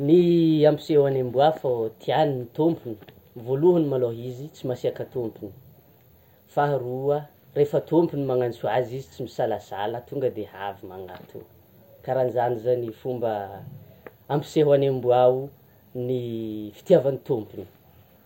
Ny ampisehoan'ny amboa foa tiany ny tompony, voalohany maloa izy tsy masiaka tompony, faharoa, rehefa tompony manantso azy tsy misalasala tonga dia avy manantona, karan'izany izany ny fomba hampisehoan'ny amboa ny fitiavany ny tompony.